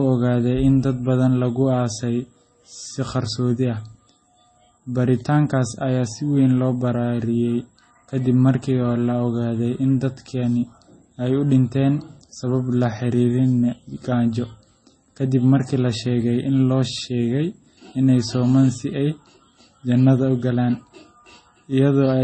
ogaaday in dad badan lagu aasay si qarsoodi ah. Baaritaankaas ayaa si weyn loo balaariyay kadib markii la ogaaday in dadkani ay u dhinteen sababo la xiriira gaajo, kaddib markii la sheegay in loo sheegay inay soomaan si ay "jannada u galaan," iyadoo